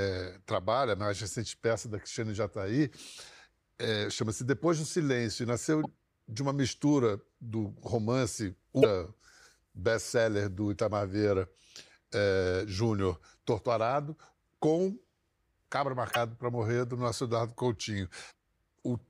é, trabalho, a mais recente peça da Cristiane Jataí, é, chama-se Depois do Silêncio, e nasceu de uma mistura do romance ultra best-seller do Itamar Vieira é, Júnior, Torturado, com Cabra Marcado para Morrer, do nosso Eduardo Coutinho o